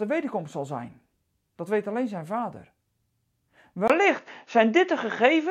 de wederkomst zal zijn. Dat weet alleen zijn vader. Wellicht zijn dit de gegevens